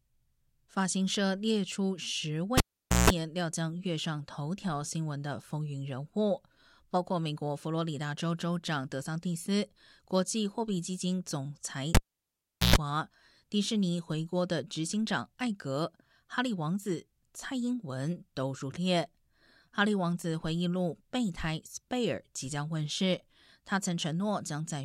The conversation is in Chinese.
发新社列出十位年料将跃上头条新闻的风云人物，包括美国佛罗里达州州长德桑蒂斯、国际货币基金总裁娃、迪士尼回国的执行长艾格、哈利王子、蔡英文都入列。哈利王子回忆录《备胎》（Spare） 即将问世，他曾承诺将在